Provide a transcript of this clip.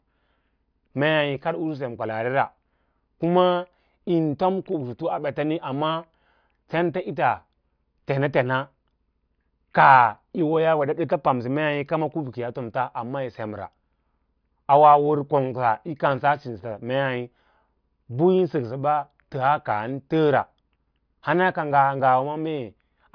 mei kad usu sem kwalaarira kuna yim fom kubusto a bets ama sents its lenlen kaah yiwo ta wede sants kubu pansa mee kam yi tam ta amma yisemra awoa war kongsa yii ksaa sisa mei bu yin saksa ri kansaa sinsa mei buyin saksa aa taa kaabu taara hana ka ngawa mee